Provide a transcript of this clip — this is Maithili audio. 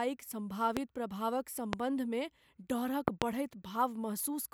सम्भावित प्रभावक सम्बन्धमे डरक बढ़ैत भाव महसूस